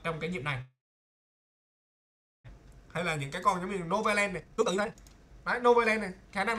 trong cái nhịp này hay là những cái con giống như Novaland này tương tự như thế này. đấy Novaland này khả năng